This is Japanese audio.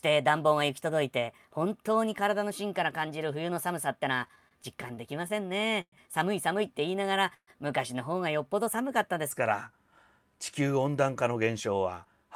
て暖房が行き届いて、本当に体の芯から感じる冬の寒さってな実感できませんね。寒い寒いって言いながら昔の方がよっぽど寒かったですから。地球温暖化の現象は